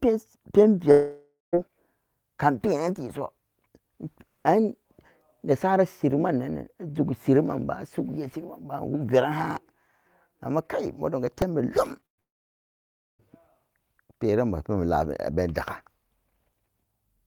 ves ka npenan teso an nesara sirimanan inzugu zirimanan baan nwuk veran haan amma kai modon ga temme loom nperan nba laa abeni daka